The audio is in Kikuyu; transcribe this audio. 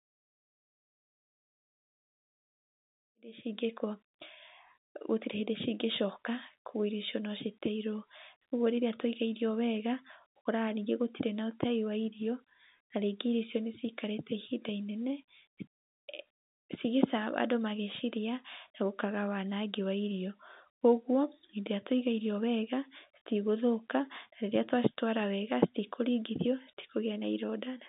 nĩtagũteyo citeagwo, na ciateyo gũtirĩ hĩndĩ cingĩkwo, gũtirĩ hĩndĩ cigĩcoka kũguo irio icio nociteirwo. Ũguo rĩrĩa twaiga irio wega ũkoraga ningĩ gũtirĩ na ũtei wa irio, na rĩngi ĩrio icio nĩ cikarĩte ihinda inene andũ magĩciria na gũkaga wanangi wa irio. Koguo rĩrĩa twaiga irio wega, citigũthũka, nĩ rĩrĩa twacitwara wega citikũringithio, citikũgia na ironda, na